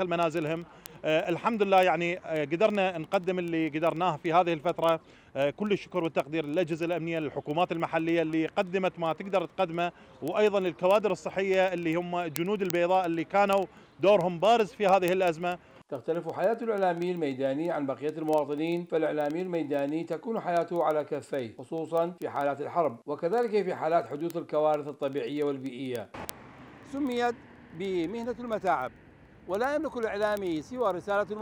منازلهم آه، الحمد لله يعني آه، قدرنا نقدم اللي قدرناه في هذه الفتره آه، كل الشكر والتقدير للاجهزه الامنيه للحكومات المحليه اللي قدمت ما تقدر تقدمه وايضا للكوادر الصحيه اللي هم الجنود البيضاء اللي كانوا دورهم بارز في هذه الازمه تختلف حياة الإعلامي الميداني عن بقية المواطنين فالإعلامي الميداني تكون حياته على كفيه خصوصا في حالات الحرب وكذلك في حالات حدوث الكوارث الطبيعية والبيئية سميت بمهنة المتاعب ولا يملك الإعلامي سوى رسالة